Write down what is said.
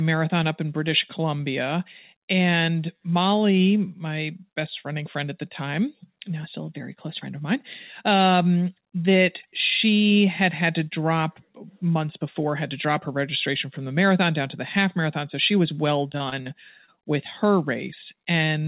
Marathon up in British Columbia and Molly, my best running friend at the time, now still a very close friend of mine, um, that she had had to drop months before, had to drop her registration from the marathon down to the half marathon. So she was well done with her race. And